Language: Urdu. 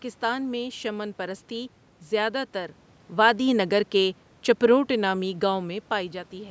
پاکستان میں شمن پرستی زیادہ تر وادئ نگر کے چپروٹ نامی گاؤں میں پائی جاتی